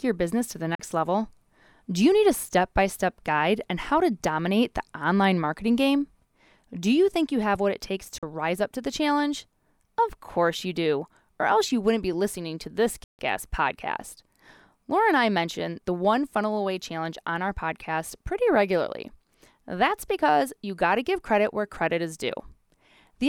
your business to the next level? Do you need a step by step guide on how to dominate the online marketing game? Do you think you have what it takes to rise up to the challenge? Of course you do, or else you wouldn't be listening to this kick ass podcast. Laura and I mention the One Funnel Away Challenge on our podcast pretty regularly. That's because you gotta give credit where credit is due. The